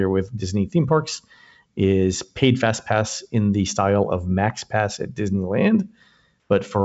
with Disney theme parks, is paid fast pass in the style of Max Pass at Disneyland but for